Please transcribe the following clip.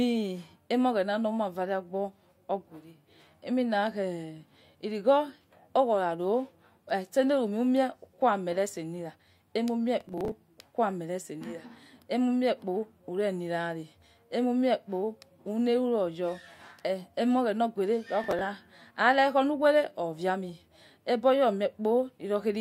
miewa inue oghena limawa var agbo logere laegho se ologho ra ro ise merumi itkhuame lira umu mie kpo ukhuame lure sei lira aimu mie use lirara ille irayo, ebo oghemare likho ire ohiwere omia mi ubu mi were ikho na